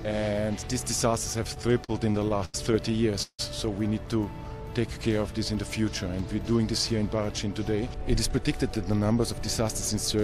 And these disasters have tripled in the last 30 years. So we need to take care of this in the future. And we're doing this here in Paraćin today. It is predicted that the numbers of disasters in